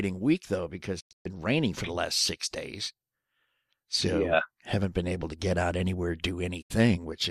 week though because it's been raining for the last six days. So yeah. haven't been able to get out anywhere, do anything, which